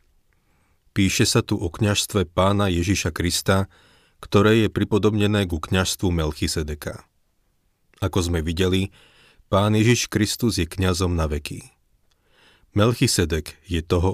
Píše sa tu o kňažstve pána Ježiša Krista, ktoré je pripodobnené ku kňažstvu Melchisedeka. Ako sme videli, pán Ježiš Kristus je kňazom na veky. Melchisedek je toho